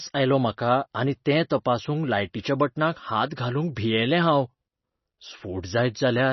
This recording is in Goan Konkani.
आयलो म्हाका आनी तें तपासूंक लायटीच्या बटनाक हात घालूंक भियेलें हांव. स्फोट जायत जाल्यार!